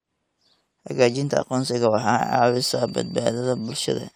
Xaqiijinta aqoonsiga waxay caawisaa badbaadada bulshada.